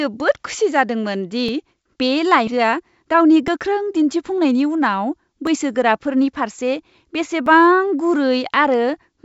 जोबोद खुसि जादोंमोन दि बे लाइमोन आयजोआ गावनि गोख्रों दिन्थिफुंनायनि उनाव बैसोगोराफोरनि फारसे बेसेबां गुरै आरो